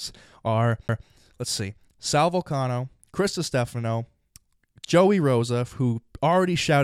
are let's see, Sal Vulcano, Chris Stefano, Joey Rosa, who already shouted